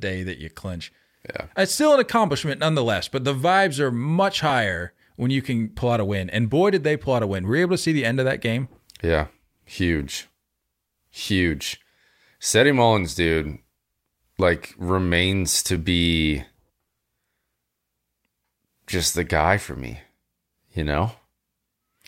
day that you clinch. Yeah, it's still an accomplishment nonetheless, but the vibes are much higher when you can pull out a win. And boy, did they pull out a win! Were you able to see the end of that game? Yeah, huge, huge. Seti Mullins, dude, like remains to be just the guy for me, you know?